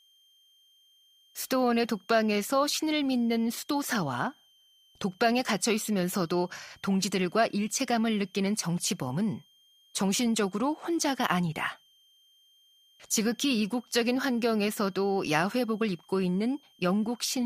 수도원의 독방에서 신을 믿는 수도사와 독방에 갇혀 있으면서도 동지들과 일체감을 느끼는 정치범은 정신적으로 혼자가 아니다. 지극히 이국적인 환경에서도 야회복을 입고 있는 영국